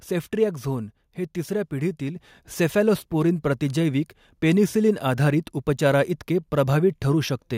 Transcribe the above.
Ceftriaxone हे तिसर्या पिढीतील सेफॅलोस्पोरिन प्रतिजैविक, पेनिसिलिन आधारित उपचाराइतके प्रभावी ठरू शकते.